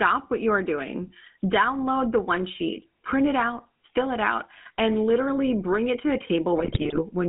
Stop what you are doing. Download the One Sheet, print it out, fill it out, and literally bring it to the table with you when